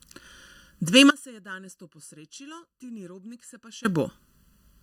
Dvema še bo.